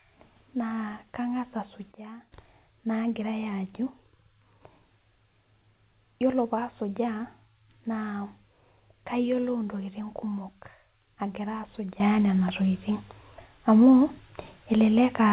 naa kang'as asujaa inagirai aajo , iyiolo pee asujaa naa kayiolou intokitin kumok agira asujaa nena tokitin amu elelek aa